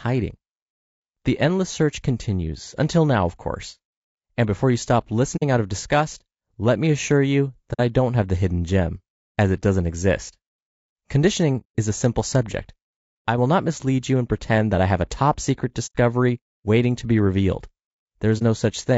hiding? The endless search continues, until now, of course. And before you stop listening out of disgust, let me assure you that I don't have the hidden gem, as it doesn't exist. Conditioning is a simple subject. I will not mislead you and pretend that I have a top secret discovery waiting to be revealed. There is no such